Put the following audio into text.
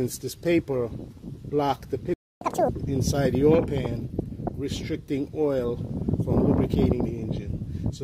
this paper blocked the pickup tube inside the oil pan restricting oil from lubricating the engine. So